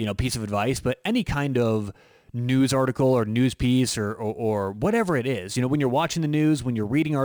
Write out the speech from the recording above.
know, piece of advice, but any kind of news article or news piece or, or, or whatever it is. You know, when you're watching the news, when you're reading